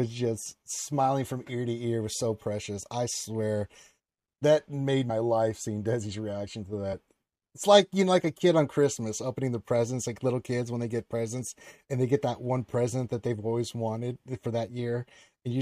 was just smiling from ear to ear, it was so precious. I swear that made my life seeing Desi's reaction to that. It's like you know, like a kid on Christmas opening the presents, like little kids when they get presents and they get that one present that they've always wanted for that year, and you